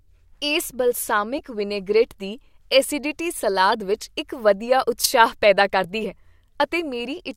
ਇਸ balsamic vinaigrette ਦੀ acidity salad ਵਿੱਚ ਇੱਕ ਵਧੀਆ ਉਤਸ਼ਾਹ ਪੈਦਾ ਕਰਦੀ ਹੈ ਅਤੇ ਮੇਰੀ